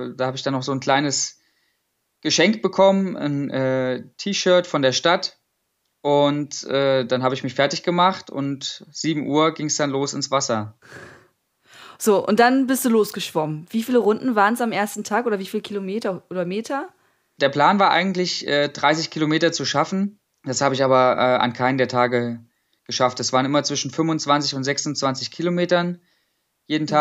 da habe ich dann noch so ein kleines Geschenk bekommen, ein äh, T-Shirt von der Stadt. Und äh, dann habe ich mich fertig gemacht und 7 Uhr ging es dann los ins Wasser. So, und dann bist du losgeschwommen. Wie viele Runden waren es am ersten Tag oder wie viele Kilometer oder Meter? Der Plan war eigentlich, 30 äh, Kilometer zu schaffen. Das habe ich aber äh, an keinen der Tage geschafft. Es waren immer zwischen 25 und 26 Kilometern jeden mhm. Tag.